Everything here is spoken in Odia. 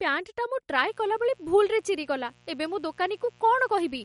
ପ୍ୟାଣ୍ଟଟା ମୁଁ ଟ୍ରାଏ କଲା ବେଳେ ଭୁଲ୍‌ରେ ଚିରିଗଲା । ଏବେ ମୁଁ ଦୋକାନୀକୁ କ'ଣ କହିବି?